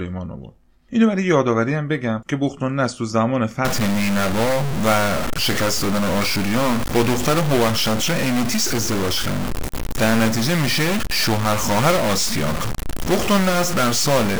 سلیمان آورد اینو برای یادآوری هم بگم که نست تو زمان فتح نینوا و شکست دادن آشوریان با دختر هوخشتره امیتیس ازدواج کرد در نتیجه میشه شوهر خواهر بختون نه در سال